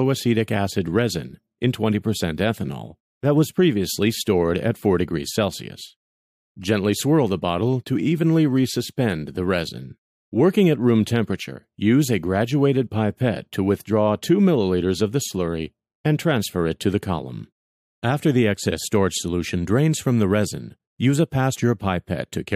nitriloacetic acid resin in 20% ethanol that was previously stored at 4 degrees Celsius. Gently swirl the bottle to evenly resuspend the resin. Working at room temperature, use a graduated pipette to withdraw 2 milliliters of the slurry and transfer it to the column. After the excess storage solution drains from the resin, use a Pasteur pipette to